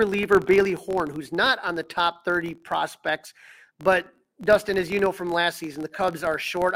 reliever Bailey Horn, who's not on the top 30 prospects. But Dustin, as you know from last season, the Cubs are short